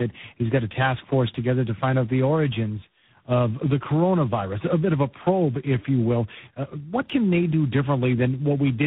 that he's got a task force together to find out the origins of the coronavirus, a bit of a probe, if you will. Uh, what can they do differently than what we did